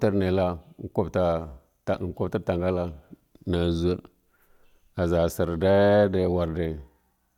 nena in kubtara in yaltubkewa na zu aja zu daye ja sirdaiyade